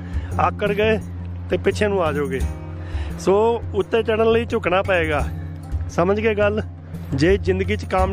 ਆਕੜ ਗਏ ਤੇ ਪਿੱਛੇ ਨੂੰ ਆ ਜਾਓਗੇ ਸੋ ਉੱਤੇ ਚੜਨ ਲਈ ਝੁਕਣਾ ਪਏਗਾ ਸਮਝ ਗਏ ਗੱਲ ਜੇ ਜ਼ਿੰਦਗੀ 'ਚ ਕਾਮਯਾਬ